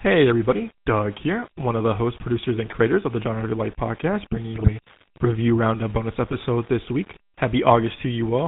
Hey everybody, Doug here, one of the host, producers, and creators of the Genre of Your Life podcast, bringing you a review roundup bonus episode this week. Happy August to you all.